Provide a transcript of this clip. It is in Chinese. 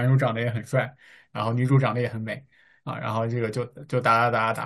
主长得也很帅，然后女主长得也很美。啊，然后这个就就打打打打